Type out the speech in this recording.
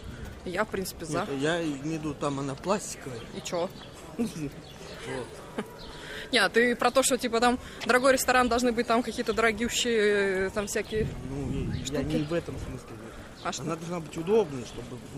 Я, в принципе, за. Нет, я не иду, там она пластиковая. И чё? Не, а ты про то, что типа там дорогой ресторан должны быть там какие-то дорогущие э, там всякие. Ну, я не в этом смысле. А что? Она должна быть удобной, чтобы